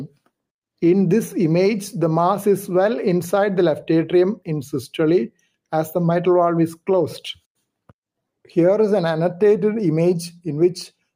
In this image, the mass is well inside the left atrium in systole as the mitral valve is closed. Here is an annotated image in which